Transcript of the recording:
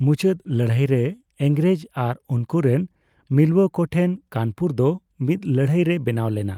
ᱢᱩᱪᱟᱹᱫ ᱞᱟᱹᱲᱦᱟᱹᱭ ᱨᱮ ᱤᱝᱨᱮᱡ ᱟᱨ ᱩᱱᱠᱳ ᱨᱮᱱ ᱢᱤᱞᱭᱳ ᱠᱚ ᱴᱷᱮᱱ ᱠᱟᱱᱯᱩᱨ ᱫᱚ ᱢᱤᱫ ᱞᱟᱹᱲᱦᱟᱹᱭ ᱨᱮ ᱵᱮᱱᱟᱣ ᱞᱮᱱᱟ